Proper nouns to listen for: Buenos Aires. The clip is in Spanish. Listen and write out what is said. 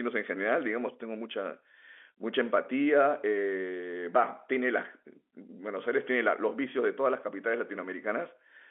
en general, digamos, tengo mucha mucha empatía. eh, va, tiene las, Buenos Aires tiene la- los vicios de todas las capitales latinoamericanas,